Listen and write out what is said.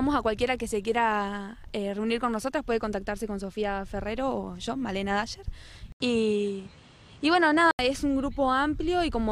a cualquiera que se quiera eh, reunir con nosotras, puede contactarse con Sofía Ferrero o yo, Malena dayer Y, bueno, nada, es un grupo amplio y como